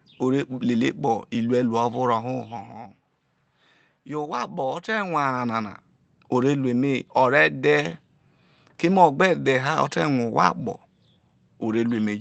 o re letei kpoho irueru o̠vo woho̠ oho ho̠ yo̠no̠ ohwo akpo̠ o̠te̠ rue̠ arao nana o re ru eme o̠ re̠ dhe̠ keme o̠ gbe dhe̠ ha o̠ te̠ ha o̠te̠ rue̠ ohwo-akpo̠ o re ru emejo